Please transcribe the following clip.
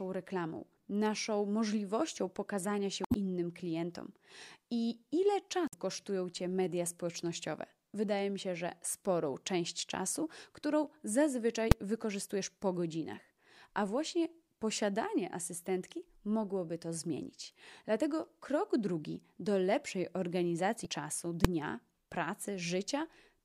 reklamą, naszą możliwością pokazania się innym klientom. I ile czasu kosztują Cię media społecznościowe? Wydaje mi się, że sporą część czasu, którą zazwyczaj wykorzystujesz po godzinach. A właśnie posiadanie asystentki mogłoby to zmienić. Dlatego krok drugi do lepszej organizacji czasu, dnia, pracy, życia